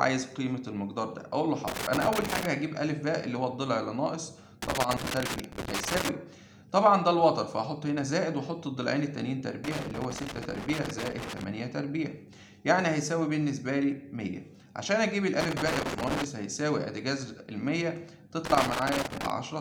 عايز قيمه المقدار ده اقول له حاضر انا اول حاجه هجيب ا ب اللي هو الضلع اللي ناقص طبعا تربيع هيساوي طبعا ده الوتر فهحط هنا زائد واحط الضلعين التانيين تربيع اللي هو 6 تربيع زائد 8 تربيع يعني هيساوي بالنسبه لي 100 عشان اجيب الالف باء يا باشمهندس هيساوي ادي جذر ال100 تطلع معايا ب 10